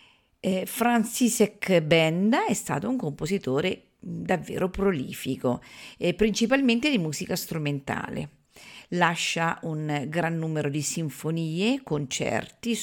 Eh, Francisek Benda è stato un compositore davvero prolifico, eh, principalmente di musica strumentale. Lascia un gran numero di sinfonie, concerti,